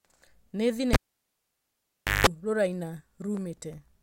nĩ thinema rũraina ruumĩte